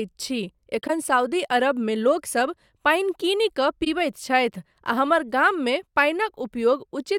छी, एखन सऊदी अरबमे लोकसब पानि किनी कऽ पिबैत छथि आ हमर गाममे पानिक उपयोग उचित